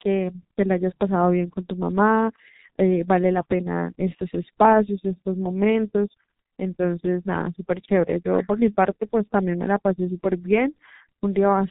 que te la hayas pasado bien con tu mamá. eh, vale la pena estos espacios, estos momentos. Entonces, nada, súper chévere. Yo por mi parte, pues también me la pasé súper bien. Un día